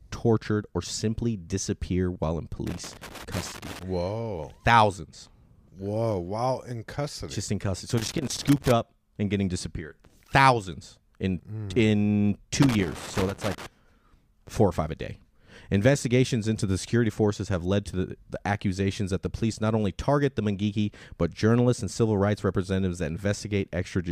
tortured, or simply disappear while in police custody. Whoa. Thousands. Whoa! While in custody, just in custody. So just getting scooped up and getting disappeared. Thousands in mm. in two years. So that's like four or five a day. Investigations into the security forces have led to the, the, accusations that the police not only target the Mungiki, but journalists and civil rights representatives that investigate